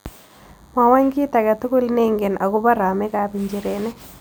Mwawon kiit age tugul ne ngen agobo ramikap njirenik